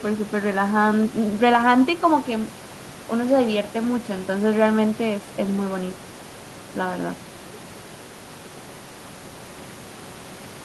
súper, súper relajante, relajante y como que uno se divierte mucho, entonces realmente es, es muy bonita, la verdad.